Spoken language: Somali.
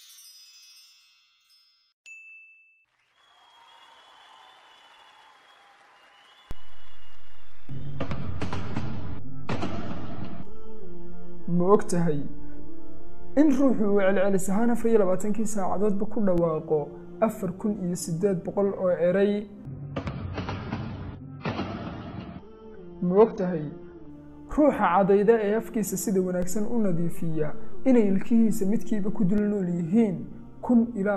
ma og tahay in ruuxu uu celcelis ahaan afar iyo labaatankii saacadoodba ku dhawaaqo afar kun iyo sideed boqol oo eray ma ogtahay ruuxa cadayda ee afkiisa sida wanaagsan u nadiifiya inay ilkihiisa midkiiba ku dul nool yihiin kun ilaa